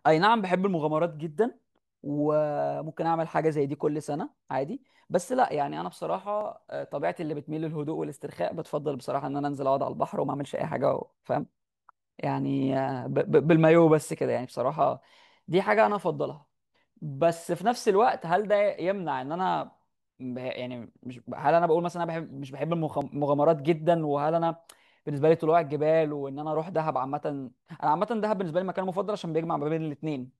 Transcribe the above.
اي نعم بحب المغامرات جدا وممكن اعمل حاجه زي دي كل سنه عادي بس لا يعني انا بصراحه آه، طبيعتي اللي بتميل للهدوء والاسترخاء بتفضل بصراحه ان انا انزل اقعد على البحر وما اعملش اي حاجه و- فاهم يعني آه، ب- ب- بالمايو بس كده يعني بصراحه دي حاجه انا افضلها بس في نفس الوقت هل ده يمنع ان انا ب- يعني مش هل انا بقول مثلا انا بحب مش بحب المغ- المغامرات جدا وهل انا بالنسبه لي طلوع الجبال وان انا اروح دهب عامه انا عامه دهب بالنسبه لي مكان مفضل عشان بيجمع ما بين الاثنين